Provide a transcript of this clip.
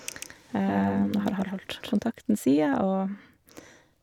Og har holdt kontakten sia og,